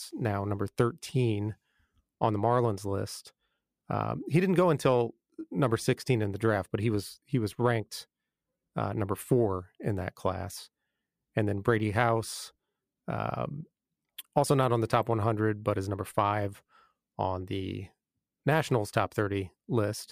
now number 13 on the Marlins list. Um, he didn't go until number 16 in the draft, but he was he was ranked uh, number four in that class. And then Brady House, um, also not on the top 100, but is number five on the Nationals top 30 list.